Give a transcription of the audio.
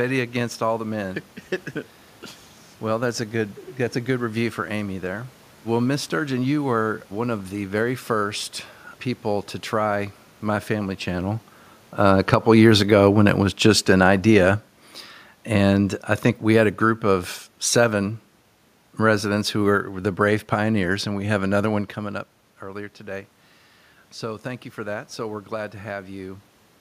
Betty against all the men. Well, that's a good that's a good review for Amy there. Well, Miss Sturgeon, you were one of the very first people to try my family channel uh, a couple years ago when it was just an idea, and I think we had a group of seven residents who were the brave pioneers, and we have another one coming up earlier today. So thank you for that. So we're glad to have you